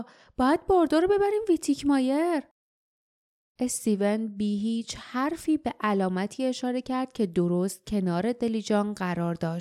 باید باردار رو ببریم ویتیک مایر. استیون بی هیچ حرفی به علامتی اشاره کرد که درست کنار دلیجان قرار داشت.